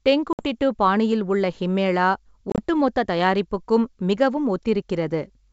டெங்குட்டிட்டு பாணியில் உள்ள ஹிம்மேளா ஒட்டுமொத்த தயாரிப்புக்கும் மிகவும் ஒத்திருக்கிறது.